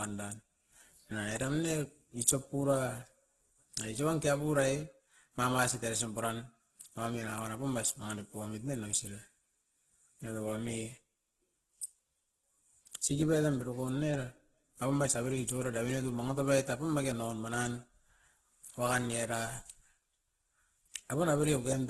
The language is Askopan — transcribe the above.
pandan, nanga eram ne isop pura isouan te apurai mamasit era ision puran wami era pura pum bais mangi nip poemit nen ois era. Era wami siki peotum nero kain ne, apam ais abiruts oira avere tum mangatop oit apum magean naon manan, wakan ni era, apan abori au tandan